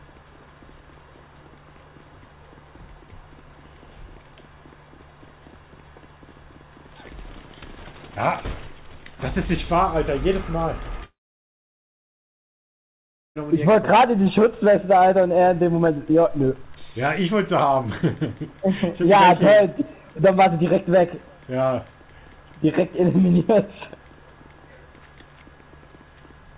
Das ist nicht wahr, Alter. Jedes Mal. noch Ich wollte gerade die Schutzweste, Alter, und er in dem Moment. Ja, nö. Ja, ich wollte sie haben. ja, toll. Dann war sie direkt weg. Ja. Direkt eliminiert. Ja,